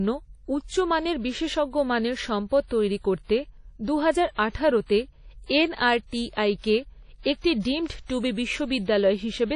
উচ্চমানের বিশেষজ্ঞমানের সম্পদ তৈরী করতে দুহাজার আঠারোতে এনআরটিআই কে একটি ডিমড টু বি বিশ্ববিদ্যালয় হিসেবে